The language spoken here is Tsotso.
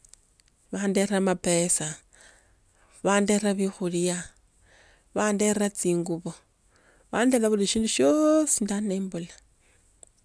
vandera amapesa, vandera vyekhulia, vandera tsinguvo, vandera vuli shindu shooo si shanali nembula.